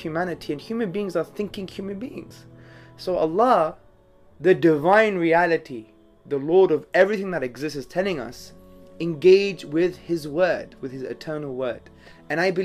humanity and human beings are thinking human beings. So Allah, the divine reality, the Lord of everything that exists is telling us, engage with His word, with His eternal word. And I